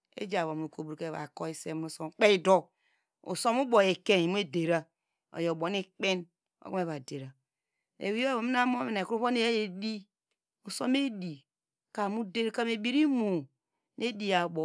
eja vonmuno okrobro ka evakiyi semono usom kpeidu, usom ubo ekein medera, oyo ubow nu ikpan okomeva dera, ewei evo uvom edi, usom edi, kam ebir imo nu ediabo,